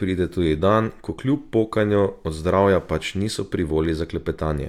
pride tudi dan, ko kljub pokanju od zdravja pač niso pri volji za klepetanje.